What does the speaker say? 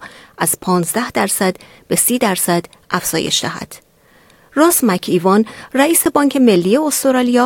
از 15 درصد به 30 درصد افزایش دهد. راس مک ایوان رئیس بانک ملی استرالیا